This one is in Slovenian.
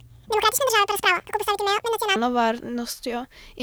Demokratične države pa razpravo, kako postaviti mejo med nacionalno varnostjo